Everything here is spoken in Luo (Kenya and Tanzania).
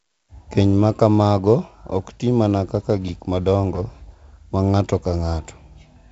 Keny makamago ok ti mana kaka gik madongo mag ng’ato ka ng’ato .